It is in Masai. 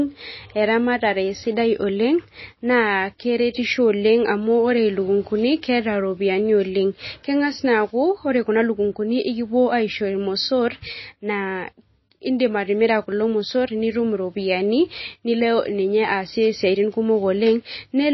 , eramatare sidai oleng na keretisho oleng amu ore lukunguni keeta ropiyani oleng kengas naa aku ore kuna lukunguni ekipuo aisho irmosor na indim atimira kulo mosor nitum iropiyani nilo ninye aasie siatin kumok oleng nelo